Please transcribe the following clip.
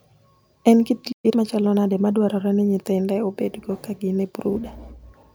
En kit liet machalo nade madwarore ni nyithinde obedgo ka gin e brooder?